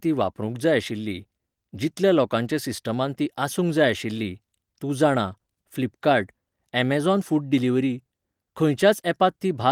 ती वापरूंक जाय आशिल्ली, जितल्या लोकांच्या सिस्टमांत ती आसूंक जाय आशिल्ली, तूं जाणा, फ्लिपकार्ट, यॅमॅझोन फूड डिलीवरी ? खंयच्याच यॅपांत ती भास